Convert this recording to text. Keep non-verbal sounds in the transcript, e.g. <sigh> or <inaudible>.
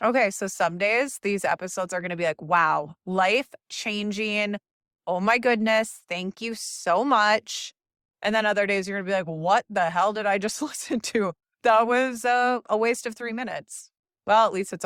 Okay, so some days these episodes are going to be like, wow, life changing. Oh my goodness, thank you so much. And then other days you're going to be like, what the hell did I just <laughs> listen to? That was a, uh, a waste of three minutes. Well, at least it's